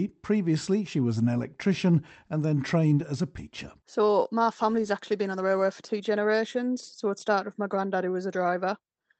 Previously, she was an electrician and then trained as a PE teacher. So, my family's actually been on the railway for two generations. So, it started with my granddad, who was a driver.